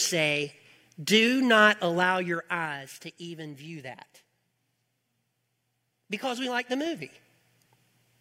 say do not allow your eyes to even view that because we like the movie.